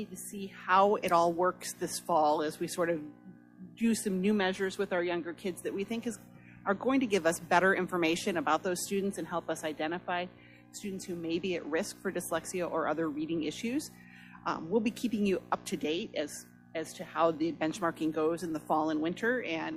need to see how it all works this fall as we sort of do some new measures with our younger kids that we think is are going to give us better information about those students and help us identify students who may be at risk for dyslexia or other reading issues. Um, we'll be keeping you up to date as as to how the benchmarking goes in the fall and winter. And